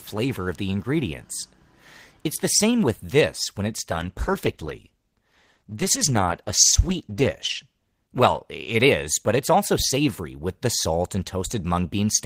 flavor of the ingredients. It's the same with this when it's done perfectly. This is not a sweet dish. Well, it is, but it's also savory with the salt and toasted mung beans